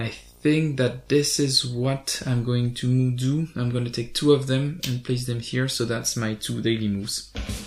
I think that this is what I'm going to do. I'm going to take two of them and place them here, so that's my two daily moves.